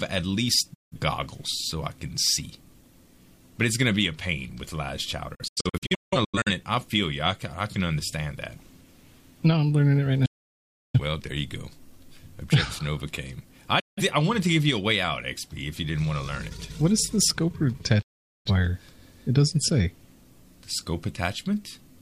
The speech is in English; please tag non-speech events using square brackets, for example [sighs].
at least goggles so I can see. But it's going to be a pain with Laz Chowder. So if you don't want to learn it, I feel you. I can, I can understand that. No, I'm learning it right now. Well, there you go. Objection [sighs] overcame. I did, I wanted to give you a way out, XP, if you didn't want to learn it. What does the scope attachment require? It doesn't say. The scope attachment?